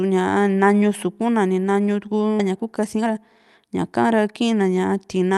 nañu sukuna ni nañutuu ña ku kasika ra ñaka ra kiina ña tinana